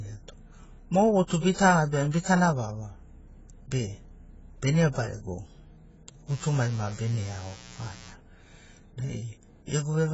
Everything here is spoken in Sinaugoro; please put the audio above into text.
moga murinai vau mamina